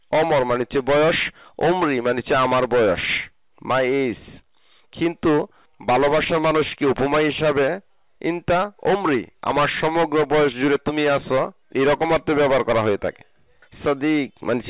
অমর মানিছে বয়স অমরি মানিছে আমার বয়স মাই ইস কিন্তু ভালোবাসার কি উপমা হিসাবে ইনতা অমরি আমার সমগ্র বয়স জুড়ে তুমি আছো এরকম অর্থে ব্যবহার করা হয়ে থাকে সাদিক মানছি